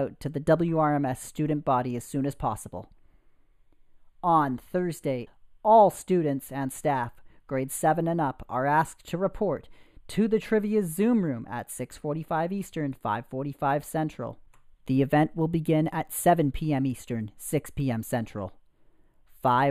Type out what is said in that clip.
out to the WRMS student body as soon as possible. On Thursday, all students and staff, grade 7 and up, are asked to report to the trivia Zoom room at 6:45 Eastern, 5:45 Central. The event will begin at 7 p.m. Eastern, 6 p.m. Central. Five